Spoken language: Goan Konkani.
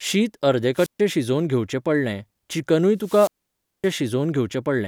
शीत अर्दे शिजोवन घेवचें पडलें, चिकनूय शिजोवन घेवचें पडलें.